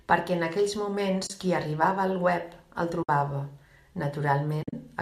Perquè en aquells moments qui arribava al web el trobava, naturalment,